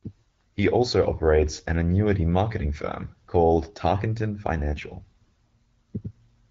He also operates an annuity marketing firm called Tarkenton Financial.